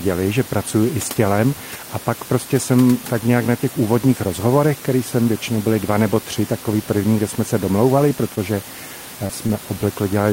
nevěděli, že pracuji i s tělem a pak prostě jsem tak nějak na těch úvodních rozhovorech, který jsem většinou byli dva nebo tři, takový první, kde jsme se domlouvali, protože jsme obvykle dělali